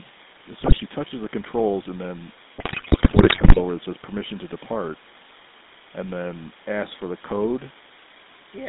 says she touches the controls and then a voice comes over that says permission to depart and then asks for the code. Yeah.